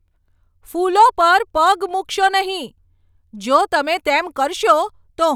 ફૂલો પર પગ મૂકશો નહીં! જો તમે તેમ કરશો તો